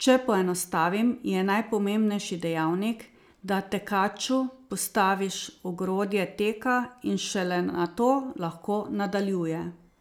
Če poenostavim, je najpomembnejši dejavnik, da tekaču postaviš ogrodje teka in šele nato lahko nadaljuje.